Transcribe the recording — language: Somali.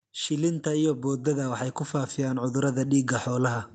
Shilinta iyo boodada waxay ku faafiyaan cudurada dhiiga xoolaha.